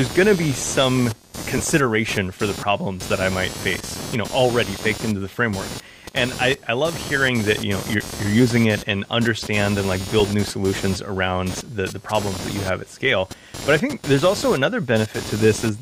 there's going to be some consideration for the problems that I might face, you know, already baked into the framework. And I, I love hearing that, you know, you're, you're using it and understand and like build new solutions around the, the problems that you have at scale. But I think there's also another benefit to this is